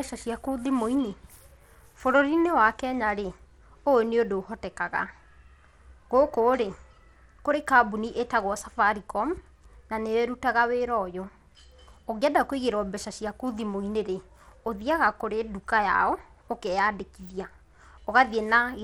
mbeca ciaku thimũ-inĩ? bũrũrinĩ wa Kenya rĩ, ũyũ nĩ ũndũ ũhotekaga, gũkũ rĩ, kũrĩ kambũni ĩtagwo Safaricom na nĩyo ĩrutaga wĩra ũyũ, ũngĩenda kũigĩrwa mbeca ciaku thimũinĩ rĩ ũthiaga kũrĩ ndũka yao, ũkenandĩkithia, ũgathiĩ na